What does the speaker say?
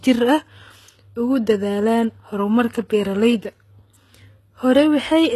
jir ah udadalan hormarka beraleyda horey wexey